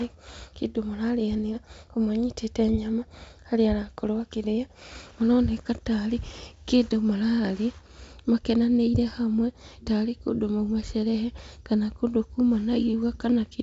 rĩ kĩndũ mararĩanĩra ũmwe anyitĩte nyama, harĩa arakorwo akĩrĩa maroneka ta rĩ kĩndũ mararĩa makenanĩirĩ hamwe ta rĩ kũndũ mauma sherehe, kana kũndũ kũma na iruga, kana